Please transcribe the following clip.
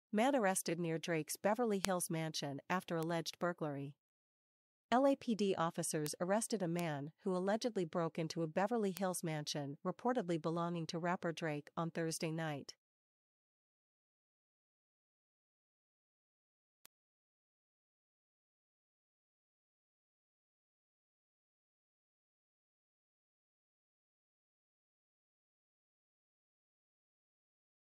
Man arrested near Drake's Beverly Hills mansion after alleged burglary. LAPD officers arrested a man who allegedly broke into a Beverly Hills mansion reportedly belonging to rapper Drake on Thursday night.